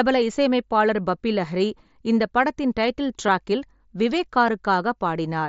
பிரபல இசையமைப்பாளர் பப்பி லாஹிரி இந்த படத்தின் டைட்டில் டிராக்கில் விவேக் காருக்காக பாடினார்.